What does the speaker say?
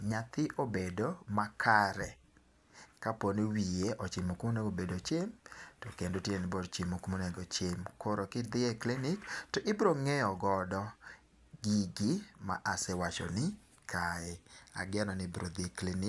nyathi obedo makare, kapo ni wiye ochimo kuma owinjo ochim to tiende be ochimo kuma onego ochim. Koro kidhi e klinik to ibiro ng'eyo godo gigi mase wachoni kae. Ageno ni ibiro dhi e klinik